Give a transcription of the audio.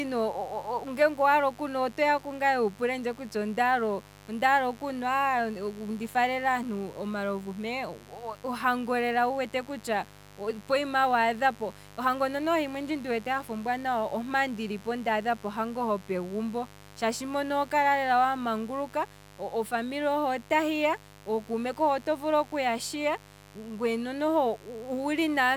ngeenge owaala okunwa otoya kungaye wu pulendje kutya ondaala okunwa. ondaala oku faalela aantu omalovu mpee, ohango lela wu wete kutya opo yima waadhapo, ohango noho himwe ndji ndi wete hafa ombwaanawa. ondji ndili ndaadhapo, ohango hopegumbo, shaashi mpono oho kala lela wu lipo wa manguluka, ofamily hohe ota hiya, ookuume kohe oto vulu okuya shiya, ngweye no noho owuli naantu